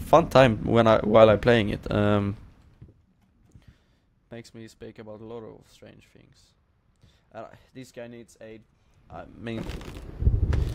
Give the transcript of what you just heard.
fun time when I while I'm playing it. Um, makes me speak about a lot of strange things. Uh, this guy needs aid. I mean,